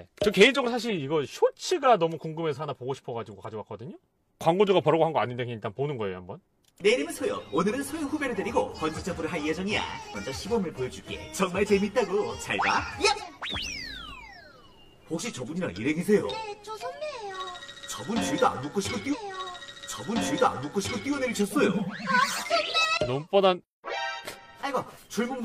저 개인적으로 사실 이거 쇼츠가 너무 궁금해서 하나 보고 싶어가지고 가져왔거든요? 광고주가 보라고 한 거 아닌데 그냥 일단 보는 거예요 한번 내 이름은 소영. 오늘은 소영 후배를 데리고 번지점프를 할 예정이야. 먼저 시범을 보여줄게. 정말 재밌다고. 잘 봐. 혹시 저분이랑 일행이세요? 네, 저 선배예요. 저분 줄도 안 묶고 싶고 뛰어내리셨어요. 아, 너무 뻔한 아이고, 줄 묶는